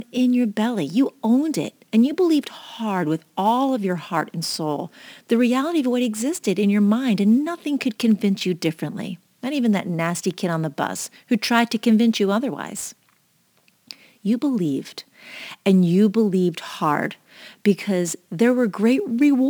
in your belly. You owned it and you believed hard with all of your heart and soul the reality of what existed in your mind, and nothing could convince you differently, not even that nasty kid on the bus who tried to convince you otherwise. You believed, and you believed hard because there were great rewards